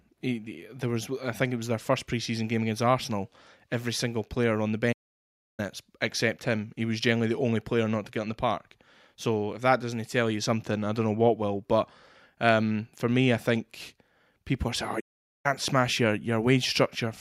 he, he, there was I think it was their first pre-season game against Arsenal. Every single player on the bench minutes except him. He was generally the only player not to get in the park. So if that doesn't tell you something, I don't know what will. But um, for me, I think people are saying, oh, can't smash your, your wage structure for